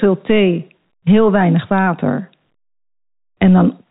veel thee, heel weinig water. En dan